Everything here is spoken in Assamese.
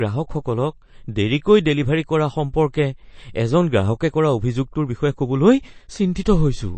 গ্ৰাহকসকলক দেৰিকৈ ডেলিভাৰী কৰা সম্পৰ্কে এজন গ্ৰাহকে কৰা অভিযোগটোৰ বিষয়ে ক'বলৈ চিন্তিত হৈছোঁ।